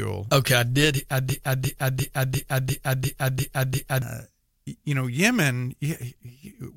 fuel. Okay, I did I did uh, you know, Yemen,